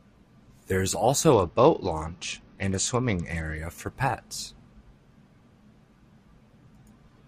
There is also a boat launch and a swimming area for pets.